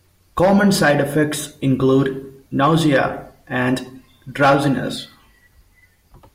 Common side effects include nausea and drowsiness.